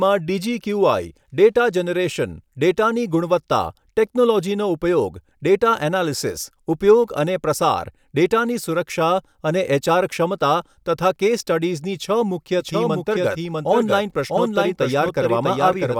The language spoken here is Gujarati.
ડીજીક્યુઆઇઃ ડેટા જનરેશન, ડેટાની ગુણવત્તા, ટેક્નોલોજીનો ઉપયોગ, ડેટા એનાલીસિસ, ઉપયોગ અને પ્રસાર, ડેટાની સુરક્ષા અને એચઆર ક્ષમતા તથા કેસ સ્ટડીઝની છ મુખ્ય થીમ અંતર્ગત ઓનલાઇન પ્રશ્રોત્તરી તૈયાર કરવામાં આવી